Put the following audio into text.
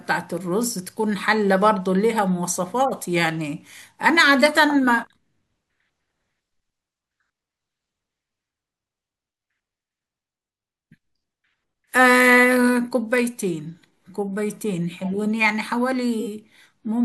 بتاعت الرز تكون حلة برضو ليها مواصفات يعني انا عادة آه. ما آه كوبايتين كوبايتين حلوين يعني حوالي